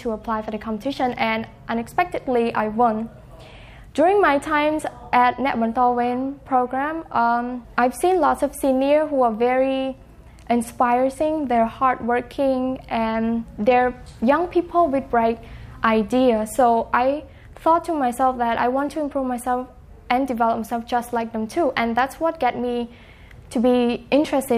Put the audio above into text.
to apply for the competition and unexpectedly I won. During my times at Neak Bontorvein program, um, I've seen lots of seniors who are very inspiring, they're hardworking and they're young people with bright idea. So I thought to myself that I want to improve myself and develop myself just like them too. And that's what got me to be interested